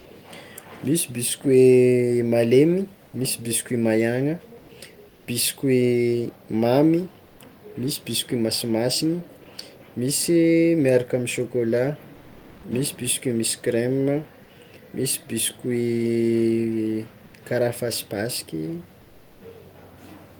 Misy biscuit malemy, misy biscuit mahiagna, biscuit mamy, misy biscuit masimasiny misy miaraka amy chocolat, misy biscuit misy crema, misy biscuit kara fasipasiky.